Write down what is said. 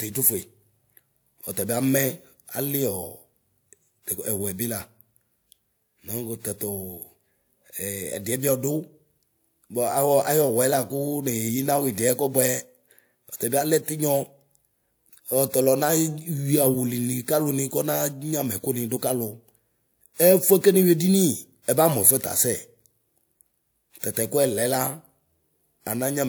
tedzofue; ɔtabialɛ tiηyɔ. Ɔtɔlɔ newi awo nɩlɩnɩkalo nɩ kɔna nyama ɛkʋ nɩdu kalʋ. Ɛfʋɛ keneyuiedini ɛbamuɛfʋɛ tasɛ. Tatɛkuɛlɛ la ana